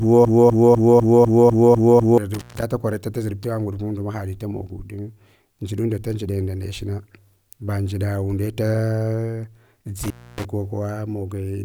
vita da kwarata dazuɗb tewa nguɗf mundu ma hadi damogu don dziɗunda ta dziɗa yin ndah nech na va ndziɗa unde ta dzinye ko kuwa a mogi